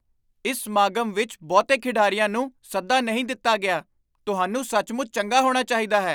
ਇਸ ਸਮਾਗਮ ਵਿੱਚ ਬਹੁਤੇ ਖਿਡਾਰੀਆਂ ਨੂੰ ਸੱਦਾ ਨਹੀਂ ਦਿੱਤਾ ਗਿਆ। ਤੁਹਾਨੂੰ ਸੱਚਮੁੱਚ ਚੰਗਾ ਹੋਣਾ ਚਾਹੀਦਾ ਹੈ!